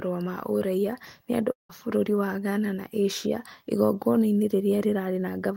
marũa ma ũraiya nĩ andũ bũrũri wa Ghana na Asia, igongona-inĩ rĩrĩa rĩarĩ na